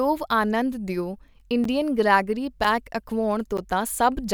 Dev Anand the Indian Gregory Peck ਅਖਵਾਉਣ ਤੋਂ ਤਾਂ ਸਭ